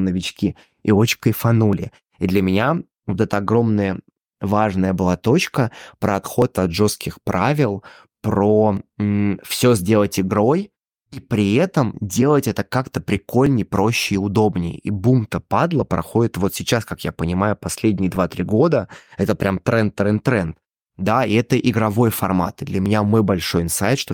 новички, и очень кайфанули. И для меня вот это огромное важная была точка про отход от жестких правил, про все сделать игрой, и при этом делать это как-то прикольнее, проще и удобнее. И бум-то падла проходит вот сейчас, как я понимаю, последние 2-3 года. Это прям тренд, тренд, тренд. Да, и это игровой формат. И для меня мой большой инсайт, что